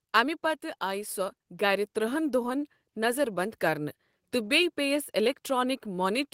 اَمہِ پتہٕ آیہِ سۄ گر ترہَن ہن دۄہن نظر بنٛد کرنہٕ تہٕ بییہ پیفیس ایٚلیٚکٹرٛانِک مانِٹرٛنِگ